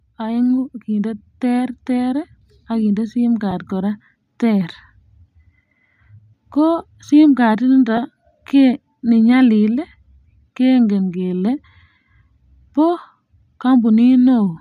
aengu kinde terter akinde simcard koraa ko simcard initon nenyalil kengen kele kampunit neon